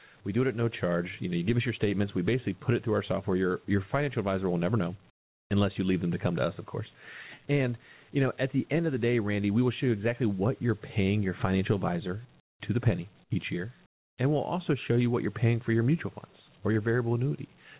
We do it at no charge. You know, you give us your statements. We basically put it through our software. Your your financial advisor will never know unless you leave them to come to us, of course. And, you know, at the end of the day, Randy, we will show you exactly what you're paying your financial advisor to the penny each year. And we'll also show you what you're paying for your mutual funds or your variable annuity.